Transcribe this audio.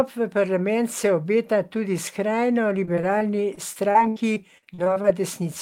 v parlament se obeta tudi skrajno liberalni stranki Nova desnica.